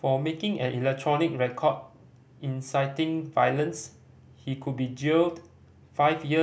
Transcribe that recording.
for making an electronic record inciting violence he could be jailed five years